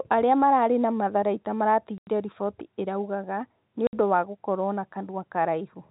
aria mararĩ na matharaita maratigire riboti ĩraugaga " nĩũndũ wa gũkorwo na kanũa karaihu”